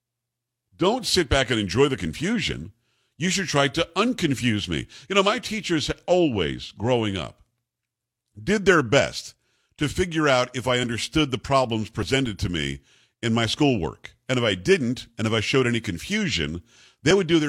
Don't sit back and enjoy the confusion. You should try to unconfuse me. You know, my teachers always growing up did their best to figure out if I understood the problems presented to me in my schoolwork. And if I didn't, and if I showed any confusion, they would do their